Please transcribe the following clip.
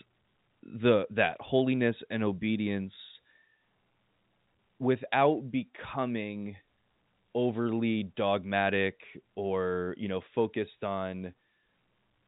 the, that holiness and obedience without becoming overly dogmatic or, you know, focused on,